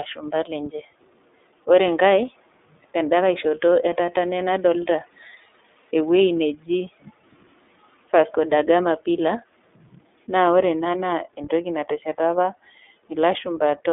lenche .Ore enkae tenda nkae shoto etatene nadolta ewuei neji vasco dagama pillar , naa ore ena naa entoki natesheta apa ilashumba